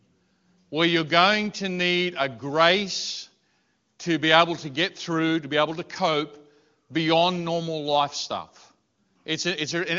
where you're going to need a grace to be able to get through, to be able to cope beyond normal life stuff. It's a, it's a,